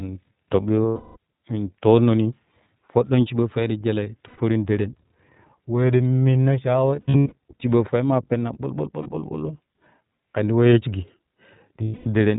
toɓɓyo in too noni wesshon shiɓo fwe to jellei ti foron deren we ti mimno sha’awa ɗing shiɓo fwee ma penna ɓol ɓol ɓol ken ti weeyo shigi ti deren,